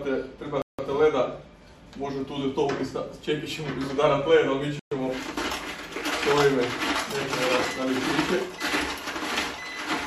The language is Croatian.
trebate leda, možete uzeti to i čekit ćemo iz udarat led, ali mi ćemo svojime nekada na ličiće.